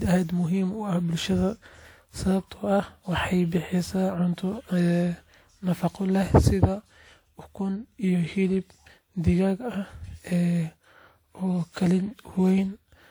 aad muhiim u ah bulshada sababtoo ah waxay bixisaa cunto nafaqo leh sida ukun iyo hilib digaag ah oo kaalin weyn